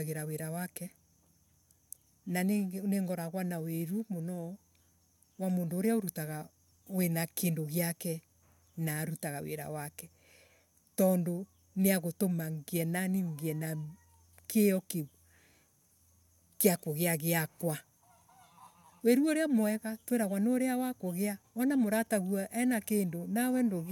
wira wake na ningoragwa na wiru muno na mundu uria urutaga wiina kindu giake na arutaga wiira wake tandu niagutumia ngie nani ngie na kiio kiu gia kugia giakwa. Wiru uria mwega twiragwa ni uria wa kugia wana. Murataguo ena kindu nawe ndugie